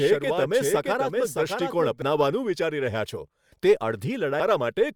શરૂઆત છે કે તમે સકારાત્મક દૃષ્ટિકોણ અપનાવવાનું વિચારી રહ્યાં છો. તે અડધી લડાઈ તમારા માટે